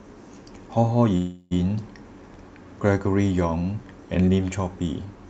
Ho Ho Ying Gregory Yong and Lim Chor Pee